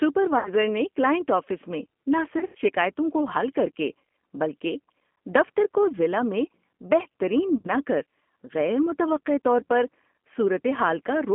supervisor نے client office میں نہ صرف شکایتوں کو حل کر کے بلکہ دفتر کو ضلع میں بہترین بنا کر غیر متوقع طور پر صورت حال کا